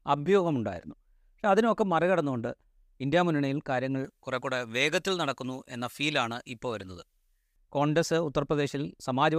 അഭ്യൂഹമുണ്ടായിരുന്നു പക്ഷേ അതിനൊക്കെ മറികടന്നുകൊണ്ട് ഇന്ത്യ മുന്നണിയിൽ കാര്യങ്ങൾ കുറെ കൂടെ വേഗത്തിൽ നടക്കുന്നു എന്ന ഫീലാണ് ഇപ്പോൾ വരുന്നത് കോൺഗ്രസ് ഉത്തർപ്രദേശിൽ സമാജ്വാദി